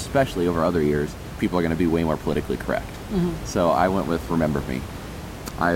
especially over other years, people are going to be way more politically correct. Mm-hmm. So I went with Remember Me. I